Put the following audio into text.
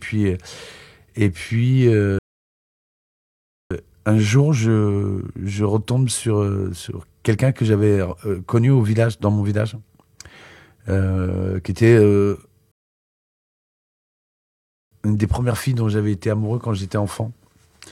puis et puis un jour je, je retombe sur sur quelqu'un que j'avais connu au village, dans mon village, qui était une des premières filles dont j'avais été amoureux quand j'étais enfant.